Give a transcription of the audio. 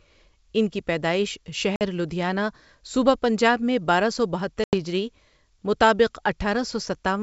ان کی پیدائش شہر لدھیانہ صوبہ پنجاب میں بارہ سو بہتر ہجری مطابق اٹھارہ سو ستاون